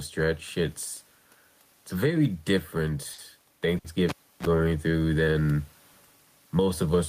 stretch. It's it's a very different Thanksgiving going through than most of us